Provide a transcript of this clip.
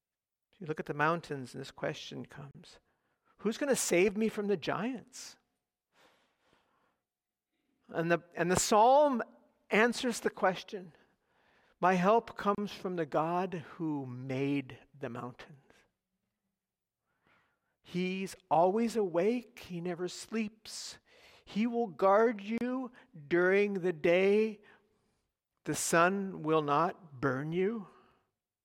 you look at the mountains, and this question comes Who's going to save me from the giants? And the, and the psalm answers the question My help comes from the God who made the mountains. He's always awake, he never sleeps. He will guard you during the day. The sun will not burn you.